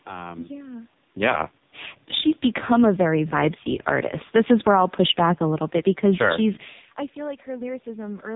um, yeah yeah she's become a very vibesy artist this is where i'll push back a little bit because sure. she's i feel like her lyricism